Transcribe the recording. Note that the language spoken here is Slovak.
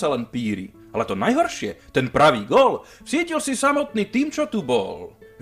sa len píri. Ale to najhoršie, ten pravý gol, vsietil si samotný tým, čo tu bol.